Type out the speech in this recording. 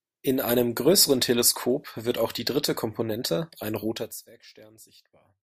In einem größeren Teleskop wird auch die dritte Komponente, ein roter Zwergstern, sichtbar.